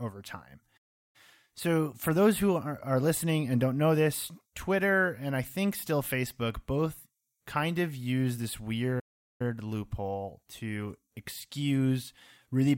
over time. So, for those who are, are listening and don't know this, Twitter and I think still Facebook both kind of use this weird loophole to excuse really